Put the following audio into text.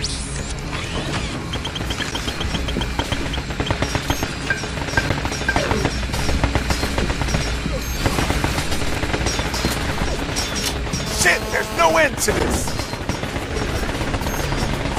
go into this.